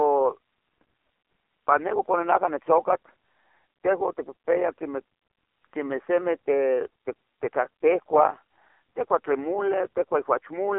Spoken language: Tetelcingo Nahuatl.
pa nehua cuando nehua nitlacuat, tehuan tecpepeyah quemeh semeh de ca ticuah. Ticuah tlen mole, ticuah uachmoleh,